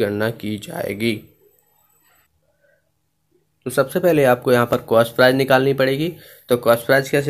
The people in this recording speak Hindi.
गणना की जाएगी तो सबसे पहले आपको यहाँ पर कॉस्ट प्राइस निकालनी पड़ेगी तो कॉस्ट प्राइस कैसे